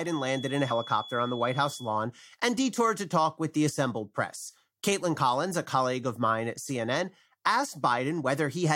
landed in a helicopter on the White House lawn and detoured to talk with the assembled press. Kaitlan Collins, a colleague of mine at CNN, asked Biden whether he